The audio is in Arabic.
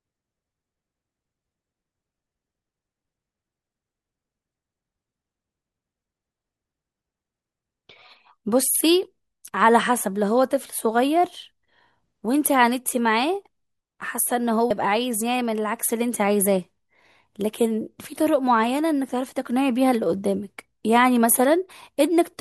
بصي على حسب لو هو طفل صغير وانت عاندتي معاه حاسه ان هو هيبقى عايز يعمل العكس اللي انت عايزاه لكن في طرق معينة انك تعرفي تقنعي بيها اللي قدامك يعني مثلا انك